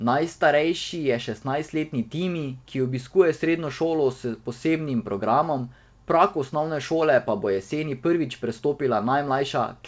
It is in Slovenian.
Najstarejši je šestnajstletni Timi, ki obiskuje srednjo šolo s posebnim programom, prag osnovne šole pa bo jeseni prvič prestopila najmlajša,